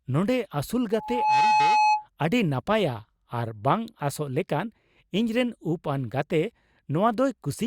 ᱱᱚᱸᱰᱮ ᱟᱹᱥᱩᱞᱼᱜᱟᱛᱮ ᱟᱹᱨᱤ ᱫᱚ ᱟᱹᱰᱤ ᱱᱟᱯᱟᱭᱼᱟ ᱟᱨ ᱵᱟᱝ ᱟᱸᱥᱚᱜ ᱞᱮᱠᱟᱱ ᱼ ᱤᱧᱨᱮᱱ ᱩᱯᱼᱟᱱ ᱜᱟᱛᱮ ᱱᱚᱶᱟ ᱫᱚᱭ ᱠᱩᱥᱤᱭᱟᱜᱼᱟ